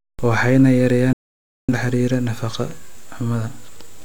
waxayna yareeyaan la xiriira nafaqo-xumada.